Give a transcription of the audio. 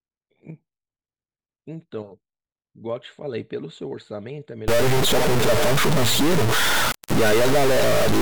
en- então. Igual eu te falei, pelo seu orçamento, é melhor a gente só contratar um churrasqueiro e aí a galera